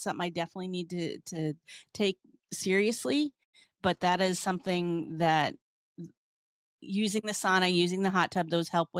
something I definitely need to, to take seriously. But that is something that using the sauna, using the hot tub, those help